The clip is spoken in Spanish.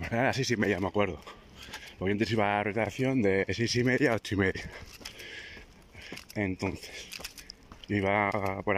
las 6 y ah, media, me acuerdo. Porque antes iba a rotación de seis y media a 8 y media. Entonces, iba por